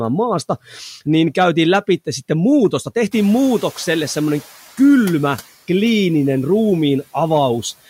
maasta, niin käytiin läpi sitten muutosta. Tehtiin muutokselle semmoinen kylmä, kliininen ruumiin avaus.